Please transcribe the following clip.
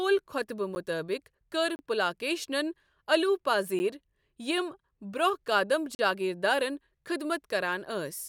خوطبہٕ مطٲبق، کٕرِ پُلاکیشِنن الوپا زیر، یِم برونہہ کادمب جٲگیردارن خدمت کران ٲسۍ۔